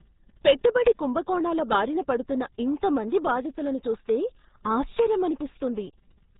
పెట్టుబడి కుంభకోణాల బారిన పడుతున్న ఇంత మంది బాధితులను చూస్తే ఆశ్చర్యమనిపిస్తుంది.